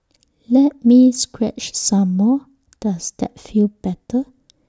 let me scratch some more does that feel better